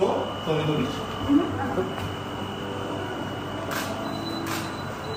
oynadık.